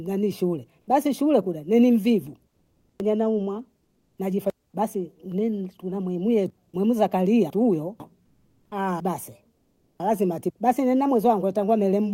mgeni shule, basi shule kuna mi ni mvivu, najifanya naumwa, basi mi tuna mwaimu yetu uyo, mwaimu zakaria, lazima atibase, basi nina mweziwangu atangwa meri